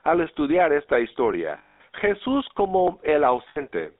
al estudiar esta historia. Jesús como el ausente.